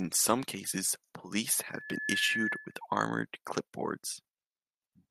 In some cases police have been issued with armoured clipboards.